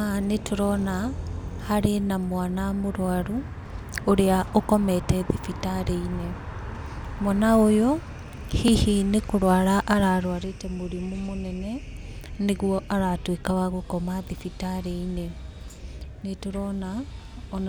nĩ tũrona, harĩ na mwana mũrũaru, ũrĩa ũkomete thibitarĩ-inĩ. Mwana ,ũyũ, hihi nĩ kũrũara ararũarĩte mũrimũ mũnene, nĩguo aratuĩka wa gũkoma thibitarĩ-inĩ. Nĩ tũrona, ona